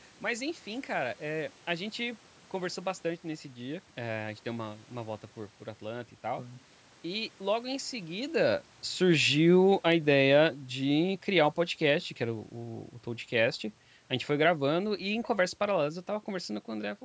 Mas enfim, cara, é, a gente conversou bastante nesse dia, é, a gente deu uma, uma volta por, por Atlanta e tal. Foi. E logo em seguida surgiu a ideia de criar um podcast, que era o, o, o Toadcast. A gente foi gravando e em conversas paralelas eu tava conversando com o André. Eu falei,